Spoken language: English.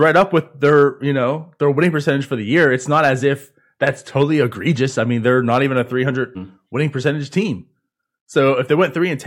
right up with their you know their winning percentage for the year. It's not as if that's totally egregious. I mean, they're not even a 300 hmm winning percentage team. So if they went three and